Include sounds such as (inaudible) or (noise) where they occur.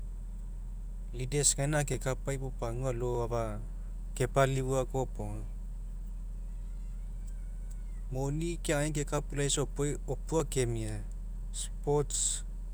Leaders gaina akekapai puo pagua alo afa kepalifua kopoga (noise) moni keagai kekapukaisa opua kemia sports